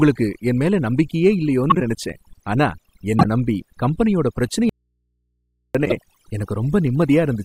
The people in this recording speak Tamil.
உங்களுக்கு என்மேல நம்பிக்கையே இல்லயோனு நெனச்சேன், ஆனா என்ன நம்பி கம்பெனியோட பிரச்சனைய சொன்னவுடனே எனக்கு ரொம்ப நிம்மதியா இருந்துச்சு.